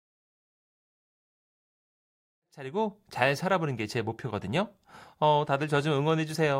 올 봄에는 까먹는 일 없이 정신 바짝 차리고 잘 살아보는 게 제 목표거든요. 어 다들 저 좀 응원해 주세요.